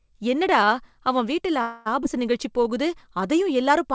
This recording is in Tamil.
என்னடா அவன் வீட்டுல ஆபாச நிகழ்ச்சி போகுது அதயும் எல்லாரும்